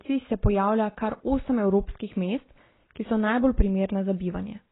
se pojavlja kar osem evropskih mest, ki so najbolj primerna za bivanje.